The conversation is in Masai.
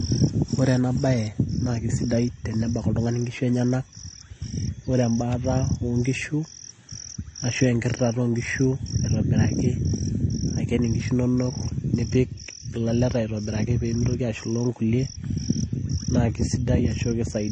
Ore ena bae na kesidai tenebak oltung'ani nkishu enyanak. Ore ebaata onkishu, ashu enkirritata onkishu aitobiraki, aiken inkishu nonok nipik ilaleta aitobiraki pemitoki ashula onkulie, naa kesidai ashu kisaidia